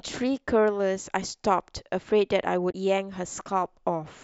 three curlers I stopped afraid that I would yank her scalp off